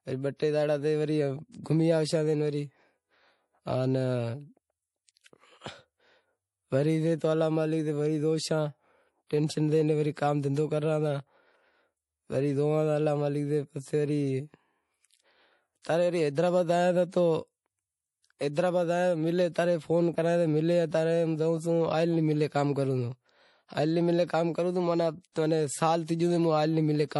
بہ ٹے زانڑا تھی ایئں گھومی آوشاں آن وری الا مالک سے وری زوشاں ٹینشن لئی وری کام دہندہو کراں تا۔ وری زوئاں تا الا مالک سے پسے وری تارے حیدرآباد زائاں تا تو ملے فون کراں تا مل تا رے زووں آئل ری مل تے کام کروں، آئل ری مل تی کام کروں ماناں سال تھی گیو ہوں آئل ری مل تی